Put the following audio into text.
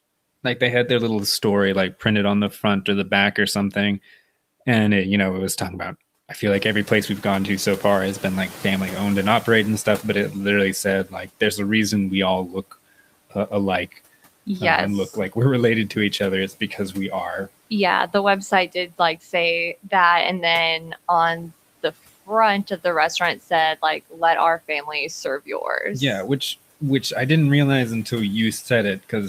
like they had their little story like printed on the front or the back or something, and it, you know it was talking about. I feel like every place we've gone to so far has been like family owned and operated and stuff, but it literally said like there's a reason we all look uh, alike. Uh, yes. and look like we're related to each other. It's because we are. Yeah. The website did like say that. And then on the front of the restaurant said like let our family serve yours. Yeah, which which I didn't realize until you said it cuz